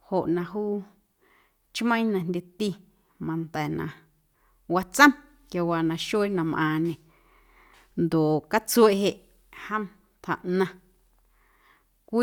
joꞌ na juu chmeiiⁿ na jndyeti manda̱ na watsom quiawaa naxuee na mꞌaaⁿñe ndoꞌ catsueꞌ jeꞌ jom tjaꞌnaⁿ